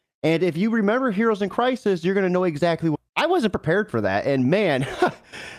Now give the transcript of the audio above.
And if you remember Heroes in Crisis, you're going to know exactly what I wasn't prepared for that. And man,